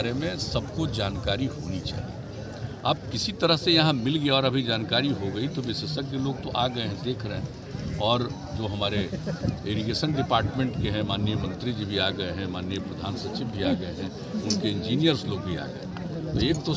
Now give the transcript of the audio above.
बारे में सबको जानकारी होनी चाहिए आप किसी तरह से यहाँ मिल गया और अभी जानकारी हो गई तो विशेषज्ञ लोग तो आ गए हैं देख रहे हैं और जो हमारे इरिगेशन डिपार्टमेंट के हैं माननीय मंत्री जी भी आ गए हैं माननीय प्रधान सचिव भी आ गए हैं उनके इंजीनियर्स लोग भी आ गए तो एक तो